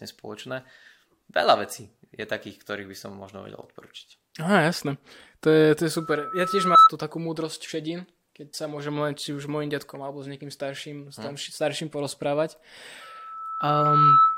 spoločné. Veľa vecí je takých, ktorých by som možno vedel odporučiť. Aha, jasné. To je, to je super. Ja tiež rád tú takú múdrosť šedín, keď sa môžem len či už môjim detkom alebo s niekým starším, hm. starším porozprávať. Um,